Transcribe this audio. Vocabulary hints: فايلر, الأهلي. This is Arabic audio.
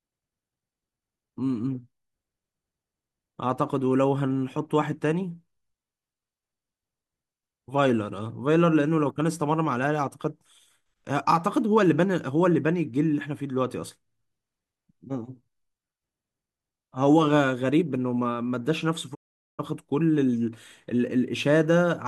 م- م. اعتقد ولو هنحط واحد تاني فايلر اه فايلر لانه لو كان استمر مع الاهلي اعتقد آه، اعتقد هو اللي بنى هو اللي بني الجيل اللي احنا فيه دلوقتي اصلا مم. هو غ- غريب انه ما ما اداش نفسه ياخد كل ال... ال... الاشاده